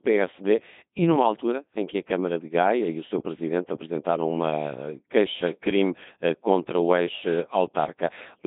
PSD e numa altura em que a Câmara de Gaia e o seu presidente apresentaram uma queixa-crime eh, contra o ex-autarca.